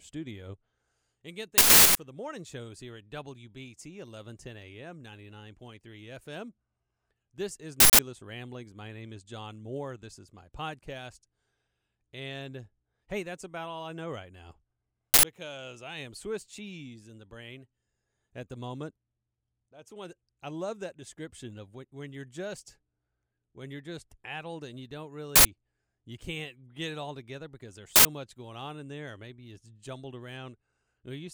studio and get things going for the morning shows here at WBT 1110 AM 99.3 FM. This is Nebulous Ramblings. My name is John Moore. This is my podcast. And hey, that's about all I know right now because I am Swiss cheese in the brain at the moment. That's one I love that description of when, you're just when you're just addled and you don't really you can't get it all together because there's so much going on in there or maybe it's jumbled around we used